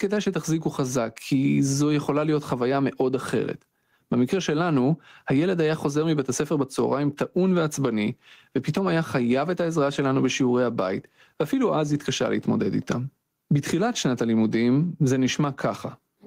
כדאי שתחזיקו חזק, כי זו יכולה להיות חוויה מאוד אחרת. במקרה שלנו, הילד היה חוזר מבית הספר בצהריים טעון ועצבני, ופתאום היה חייב את העזרה שלנו בשיעורי הבית, ואפילו אז התקשה להתמודד איתם. בתחילת שנת הלימודים, זה נשמע ככה.